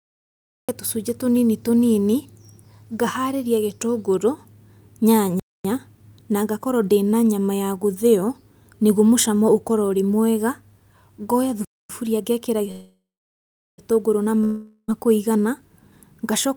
tũcũnjĩ tũnini tũnini, ngaharĩria gĩtũngũrũ, nyanya, na ngakorwo ndĩna nyama ya gũthĩo, nĩguo mũcamo ũkorwo ũrĩ mwega. Ngoya thuburia, ngekĩra gĩtũngũrũ na makũigana, ngacoka